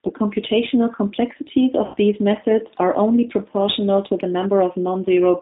The computational complexities of these methods are only proportional to the number of non-zero